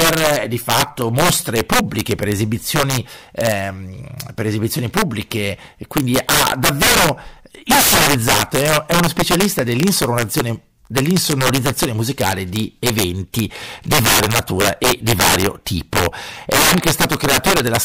per eh, di fatto mostre pubbliche, per esibizioni, ehm, per esibizioni pubbliche, quindi ha davvero insonorizzato, è uno specialista dell'insonorizzazione dell'insonorizzazione musicale di eventi di varia natura e di vario tipo. È anche stato creatore della